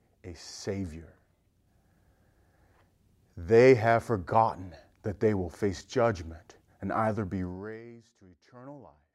a Savior. They have forgotten that they will face judgment and either be raised to eternal life